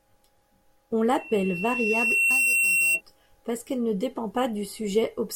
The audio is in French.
On l'appelle variable indépendante parce qu'elle ne dépend pas du sujet